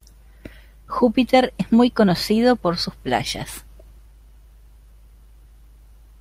Júpiter es muy conocido por sus playas.